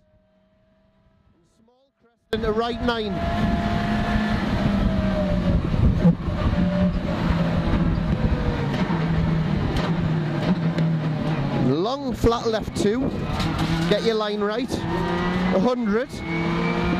into right nine. Long flat left two, get your line right, 100.